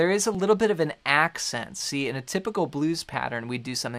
there is a little bit of an accent. See, in a typical blues pattern, we'd do something